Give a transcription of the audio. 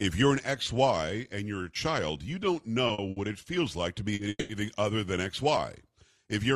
If you're an XY and you're a child, you don't know what it feels like to be anything other than XY. If you're